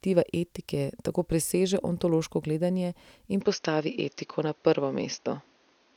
etike tako preseže ontološko gledanje in postavi etiko na prvo mesto.